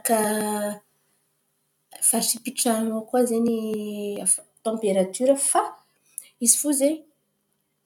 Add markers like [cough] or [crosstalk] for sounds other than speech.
[hesitation] faritry ipitrahan̈ao koa zen̈y tamperatiora. Izy fo zen̈y